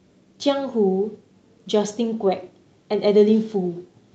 Jiang Hu Justin Quek and Adeline Foo